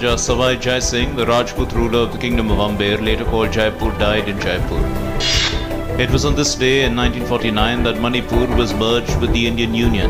Sawai Jai Singh, the Rajput ruler of the Kingdom of Amber, later called Jaipur, died in Jaipur. It was on this day in 1949 that Manipur was merged with the Indian Union.